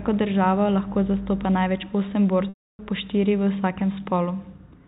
državo lahko zastopa največ osem borcev, po štiri v vsakem spolu.